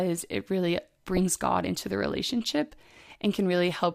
it really brings God into the relationship and can really help